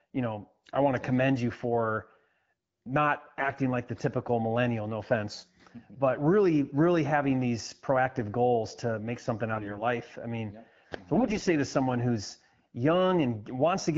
you know i want to commend you for not acting like the typical millennial no offense but really really having these proactive goals to make something out of your life i mean yep. so what would you say to someone who's young and wants to